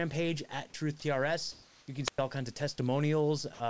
page at Truth TRS. You can all kinds of testimonials um,